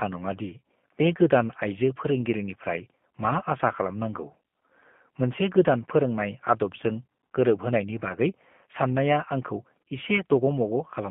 नङा दि बे गोदान आइजो फोरोंगिरिनिफ्राय मा आसा खालामनांगौ। मोनसे गोदान फोरोंनाय आदबजों गोरोबहोनायनि बागै साननाया आंखौ इसे दग'मग'